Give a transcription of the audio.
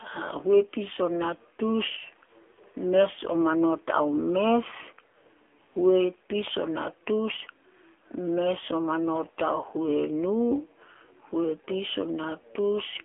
﻿Huepis o natus mes o manot ao mes, huepis o natus mes o manot ao huenu, huepis o natus